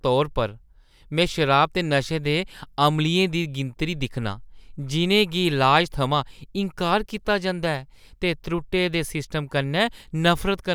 तौर उप्पर में शराब ते नशे दे अमलियें दी गिनतरी दिक्खनां जिनें गी इलाज थमां इंकार कीता जंदा ऐ ते त्रुट्टे दे सिस्टम कन्नै नफरत